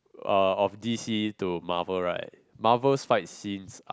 uh of DC to Marvel right Marvel fight scenes are